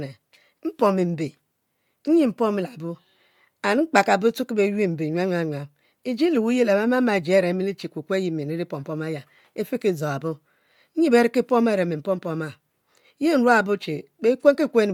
le. mpomo mbe ayi and mkpe be pom mbe nyuam yuam yuam e’ jije wuye emili chi kukue are mi mpopom aya, e fi ki dzo abo nyi borikpom a're mi mpompom ya, ye nruabo che bekue nkikuenu